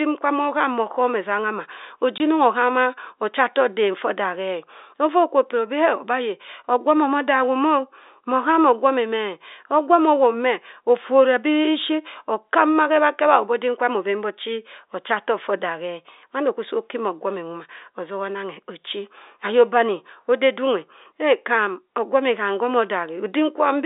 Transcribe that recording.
odim kwa ham ma oghem essangha ma. Ojinong ohama ochatok dem ffo odaghe e. Di ffa okwo piri obi ho ayi ogwomi omo daghum o, mo khami ogwomi mẹh o? Ogwomi owop meh, ofori weh bishit. okang ma hebharr-hebbarr obi odim kwam oben bo ochi ochatok ffo odaghe e. Mando si kwo okima ogwomi nwoma ossina onanghe ochi. Ayok bani ode edung e. Eh ham ogwomi ham omo dame. odim kwo e